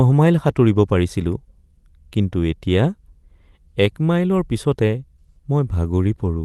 ১০ mile সাঁতুৰিব পাৰিছিলোঁ, কিন্তু এতিয়া ১ মাইলৰ পিছতে মই ভাগৰি পৰোঁ।